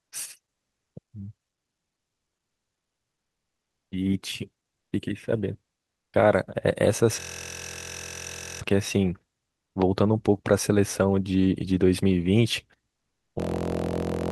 E ti- fiquei sabendo. Cara, é- essa porque assim, voltando um pouco para a seleção de, de 2020,